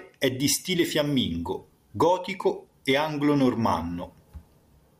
è di stile fiammingo, gotico e anglo-normanno.